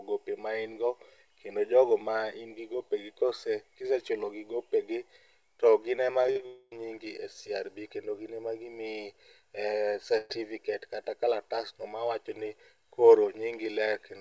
gope main go kendo jogo ma in gi gopegi kose, kisechulogi gopegi to gin ema gigolo nyingi e CRB kendo gin ema gimiyi certificate kata kalatas mawachoni kro nyingi ler kendo